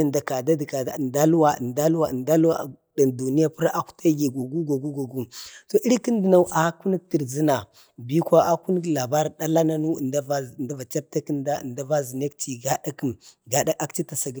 be kada də kada əmda alwa, əmda alwe əmdak duniya talla akwta-gwa-gu-gwagu, to iri kəndano a kunuk tərʒəna, bikwa a kunuk labar, har dala nanu əmda va chaptakənda əmda va ʒənekchi, va ʒənekchi gada kəm, gada akchi tasagi